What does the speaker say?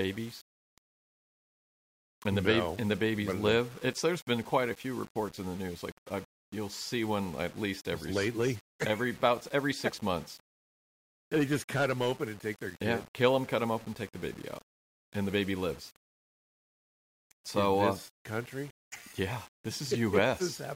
babies? And the no, baby and the babies uh, live. It's there's been quite a few reports in the news. Like I you'll see one at least every lately every about every six months. they just cut them open and take their kid. Yeah, kill them, cut them open, take the baby out, and the baby lives. So in uh, this uh, country, yeah, this is U.S. this is,